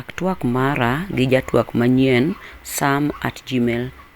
tuak mara gi jatuak manyien sam@gmail.com.